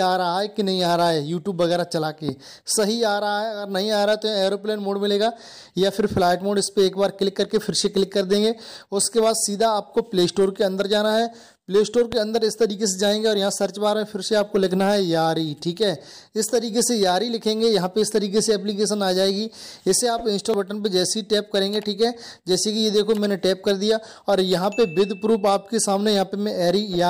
आ रहा है कि नहीं आ रहा है यूट्यूब वगैरह चला के सही आ रहा है अगर नहीं आ रहा है तो एरोप्लेन मोड मिलेगा या फिर फ्लाइट मोड इस पर एक बार क्लिक करके फिर से क्लिक कर देंगे उसके बाद सीधा आपको प्ले स्टोर के अंदर जाना है प्ले स्टोर के अंदर इस तरीके से जाएंगे और यहाँ सर्च बार में फिर से आपको लिखना है यारी ठीक है इस तरीके से यारी लिखेंगे यहाँ पे इस तरीके से एप्लीकेशन आ जाएगी इसे आप इंस्टॉल बटन पे जैसे ही टैप करेंगे ठीक है जैसे कि ये देखो मैंने टैप कर दिया और यहाँ पे विद प्रूफ आपके सामने यहाँ पे मैं एरी